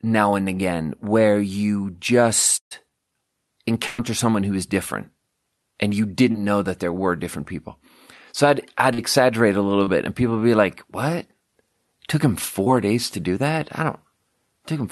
now and again where you just encounter someone who is different and you didn't know that there were different people. So I'd, I'd exaggerate a little bit and people would be like, what? It took him four days to do that? I don't, took him